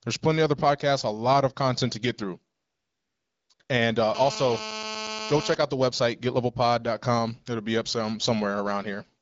There's plenty other podcasts, a lot of content to get through. And uh, also, go check out the website, getlevelpod.com. It'll be up some, somewhere around here.